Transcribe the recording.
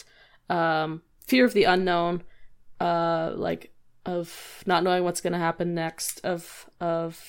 um, fear of the unknown, uh, like of not knowing what's going to happen next, of, of,